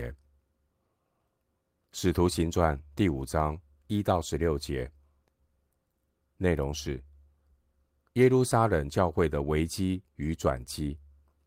《使徒行传》第五章一到十六节内容是耶路撒冷教会的危机与转机。